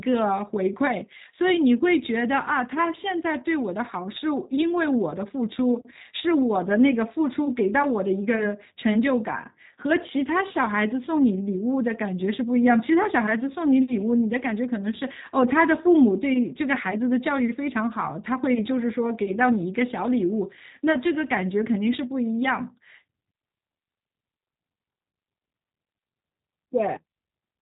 个回馈，所以你会觉得啊，他现在对我的好是因为我的付出，是我的那个付出给到我的一个成就感，和其他小孩子送你礼物的感觉是不一样。其他小孩子送你礼物，你的感觉可能是哦，他的父母对这个孩子的教育非常好，他会就是说给到你一个小礼物。那这个感觉肯定是不一样。